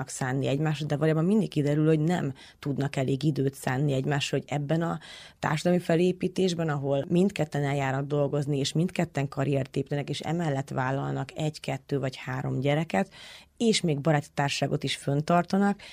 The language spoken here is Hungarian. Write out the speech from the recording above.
szánni egymásra, de valójában mindig kiderül, hogy nem tudnak elég időt szánni egymásra, hogy ebben a társadalmi felépítésben, ahol mindketten eljárnak dolgozni, és mindketten karriert építenek, és emellett vállalnak egy, kettő vagy három gyereket, és még baráti társaságot is föntartanak,